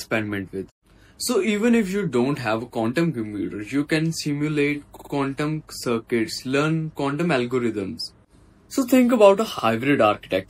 experiment with. So even if you don't have a quantum computer, you can simulate quantum circuits, learn quantum algorithms. So think about a hybrid architecture.